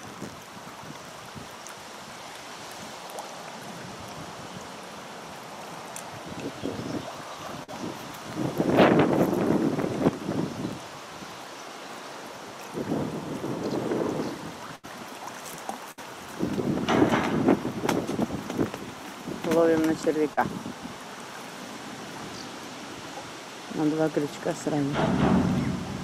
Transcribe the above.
Ловим на червяка. на два крючка сразу.